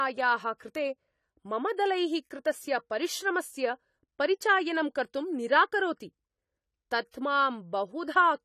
कृते मम दलैः कृतस्य परिश्रमस्य परिचायनं कर्तुं निराकरोति, तत् मां बहुधा